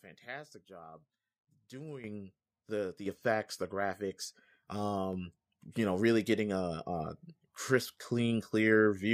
fantastic job doing the the effects, the graphics, um, you know, really getting a, a crisp, clean, clear